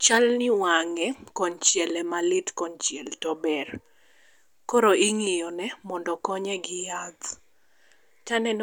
chalni wang'e kochiel ema lit konchiel to ber. Koro ing'iyo ne mondo konye gi yath, taneno